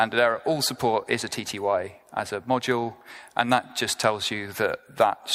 standard error, all support isatty as a module, and that just tells you that that